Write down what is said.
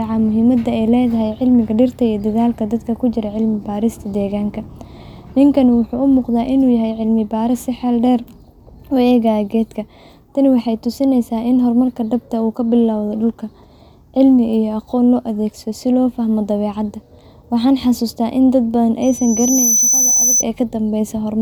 dhacaya waa muhiimadda ay leedahay cilmiga dhirta iyo dadaalka dadka ku jira cilmi-baarista deegaanka. Ninkan wuxuu u muuqdaa inuu yahay cilmi-baare si xeel dheer u eegaya geed. Tani waxay tusinaysaa in horumarka dhabta ahi uu ka bilowdo dhulka, cilmi, iyo aqoon loo adeegsado si loo fahmo dabeecadda. Waxaan xasuustaa in dad badan aysan garaneyn shaqada adag ee ka dambeysa